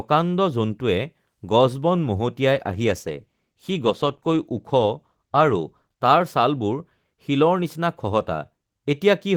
প্ৰকাণ্ড জন্তুৱে গছবন মহতিয়াই আহি আছে৷ সি গছতকৈ ওখ, আৰু তাৰ ছালবোৰ শিলৰ নিচিনা খহটা৷এতিয়া কি